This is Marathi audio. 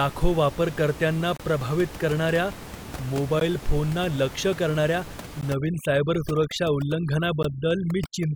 लाखो वापरकर्त्यांना प्रभावित करणार्या, मोबाईल फोनना लक्ष्य करणार्या नवीन सायबरसुरक्षा उल्लंघनाबद्दल मी चिंतेत